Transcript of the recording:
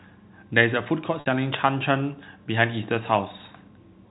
there is a food court selling Cham Cham behind Easter's house